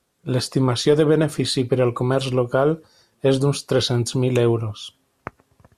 L'estimació de benefici per al comerç local és d'uns tres-cents mil euros.